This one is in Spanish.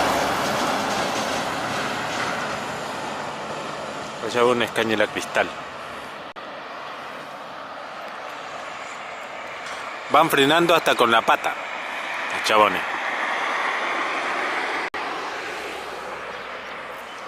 Allá va una escaña la cristal. Van frenando hasta con la pata, los chabones.